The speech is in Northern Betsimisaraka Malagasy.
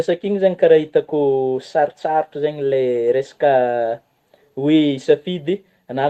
resaky igny zagny kara itako sarotsarotra zeigny le resaka, oe hisafidy lamba